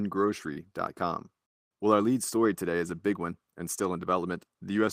ungrocery.com. Well, our lead story today is a big one and still in development. The U.S.